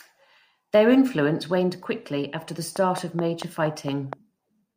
Their influence waned quickly after the start of major fighting.